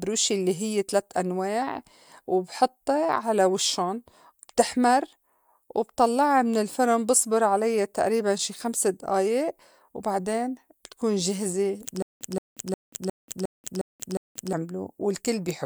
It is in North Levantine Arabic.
المبروشة الّي هيّ تلات أنواع وبحطّا على وشّن بتحْمر وبطلّعا من الفرن بصبر عليّا تئريباً شي خمس دئايئ وبعدين بتكون جاهزة بعملو والكل بيحبّو.